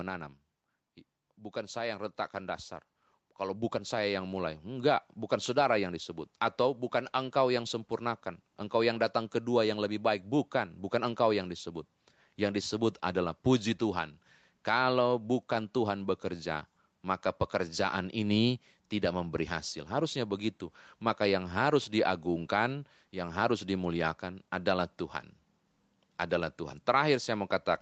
menanam, bukan saya yang retakkan dasar, kalau bukan saya yang mulai, enggak, bukan saudara yang disebut, atau bukan engkau yang sempurnakan, engkau yang datang kedua yang lebih baik, bukan, bukan engkau yang disebut. Yang disebut adalah puji Tuhan. Kalau bukan Tuhan bekerja, maka pekerjaan ini tidak memberi hasil. Harusnya begitu. Maka yang harus diagungkan, yang harus dimuliakan adalah Tuhan. Adalah Tuhan. Terakhir saya mau katakan,